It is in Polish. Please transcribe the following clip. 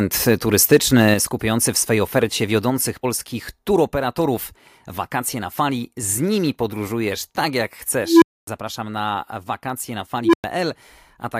turystyczny skupiający w swojej ofercie wiodących polskich turoperatorów. Wakacje na Fali, z nimi podróżujesz tak jak chcesz. Zapraszam na wakacjenafali.pl, a